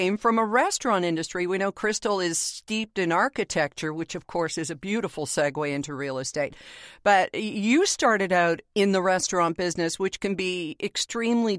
came from a restaurant industry. We know Crystal is steeped in architecture, which of course is a beautiful segue into real estate. But you started out in the restaurant business, which can be extremely